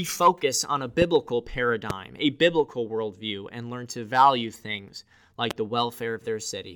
refocus on a biblical paradigm, a biblical worldview, and learn to value things like the welfare of their city,